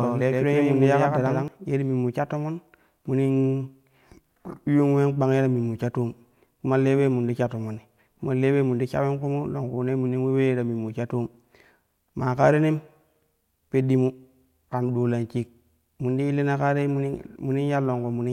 to le shuran ye mun ti ya ka darang ye ti min ru sha toman munim yuun uleen kpang ye ta min mu sha toom, kuma le ule mun ti sha tomoni kuma le ulee mun ti shawin kuumu longkune munin ule ulee ta min mu sha toom, maa kaa te nem peɗɗimu kan ɗuulau shik mun ti illimi kaa tei munin munin ya longku munin